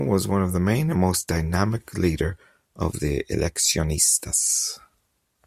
was one of the main and most dynamic leader of the "eleccionistas".